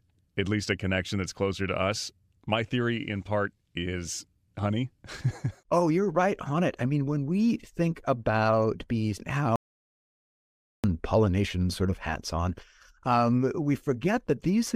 at least a connection that's closer to us? My theory, in part, is honey. oh, you're right on it. I mean, when we think about bees now and pollination sort of hats on, um, we forget that these